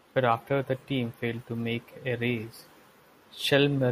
But after the team failed to make a race, Shelmerdine